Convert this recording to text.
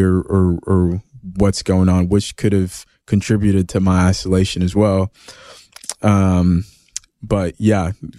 or or or what's going on, which could have contributed to my isolation as well. Um, but yeah,